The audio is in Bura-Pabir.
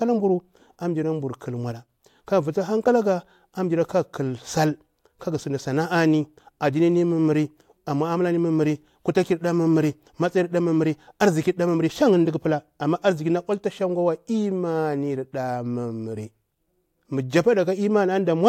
mburu amshara mbur ƙal maula kara vusu hankalaga amshara kara ƙal- sal, sana'a ni, addinirni mum muri, mu'amala ni mummuri, kirɗa mummuri arzikir ɗa, amma na shang lmanirna mummuri, mu japuɗa ka lmani antu da